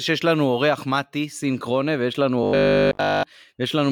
שיש לנו אורח מתי סינקרונה ויש לנו אורח מתן, יש לנו